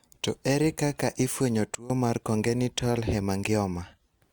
To ere kaka ifwenyo tuo mar congenital hemangioma?